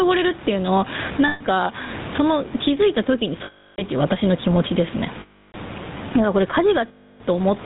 汚れるっていうのを、なか、その気づいた時に掃っていう私の気持ちですね。なんかこれ家事がと思っ